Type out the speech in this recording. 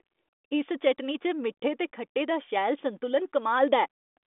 इस चटनी च मिट्ठे ते खट्टे दा शैल संतुलन कमाल दा ऐ।